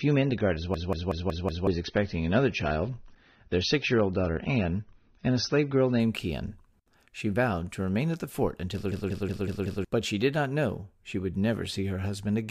few men to guard his was expecting another child, their six year old daughter Anne, and a slave girl named Kian. She vowed to remain at the fort until his but she did not know she would never see her husband